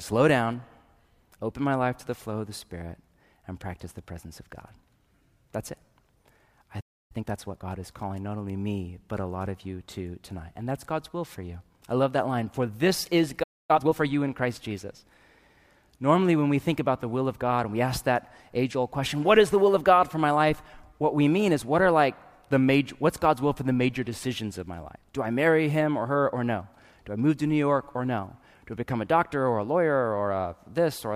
slow down, open my life to the flow of the Spirit, and practice the presence of God. That's it. I think that's what God is calling not only me, but a lot of you to tonight. And that's God's will for you. I love that line. For this is God's will for you in Christ Jesus. Normally, when we think about the will of God and we ask that age old question, what is the will of God for my life? What we mean is, what are like the major, what's God's will for the major decisions of my life? Do I marry him or her or no? Do I move to New York or no? Do I become a doctor or a lawyer or a this or